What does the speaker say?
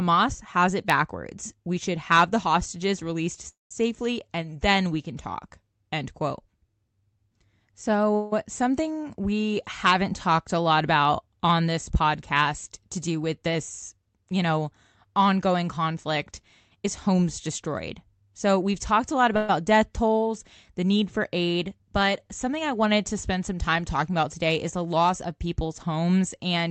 Hamas has it backwards. We should have the hostages released safely, and then we can talk, end quote. So, something we haven't talked a lot about on this podcast to do with this, you know, ongoing conflict is homes destroyed. So, we've talked a lot about death tolls, the need for aid, but something I wanted to spend some time talking about today is the loss of people's homes and